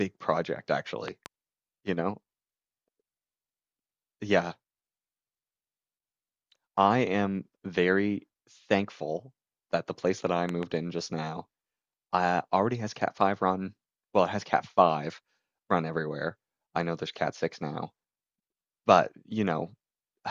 big project, actually, you know? Yeah, I am very thankful that the place that I moved in just now uh, already has Cat 5 run. Well, it has Cat 5 run everywhere. I know there's Cat 6 now, but you know,